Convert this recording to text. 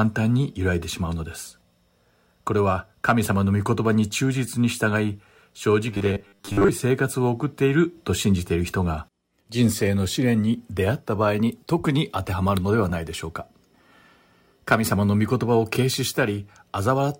単に揺らいでしまうのです。これは神様の御言葉に忠実に従い、正直で清い生活を送っていると信じている人が、人生の試練に出会った場合に特に当てはまるのではないでしょうか。神様の御言葉を軽視したり、嘲笑っ